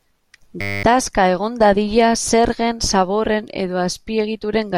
Gatazka egon dadila zergen, zaborren edo azpiegituren